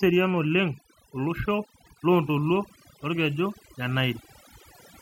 Keserian oleng' olosho loloontoluo lolkeju le Nail